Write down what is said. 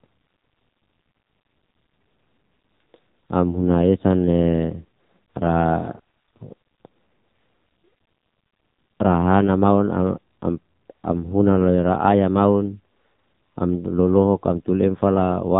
Am huna esan ra hana maun, am huna loi ra aya maun, am lolohok am tuleu fala